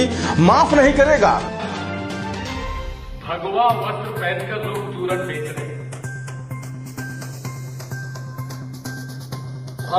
माफ नहीं करेगा भगवा वस्त्र पहनकर लोग चूरन बेच रहे